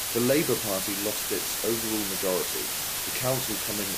The Labour Party lost its overall majority, the council coming